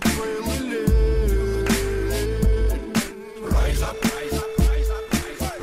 вылили